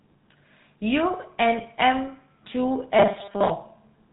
U N M two S four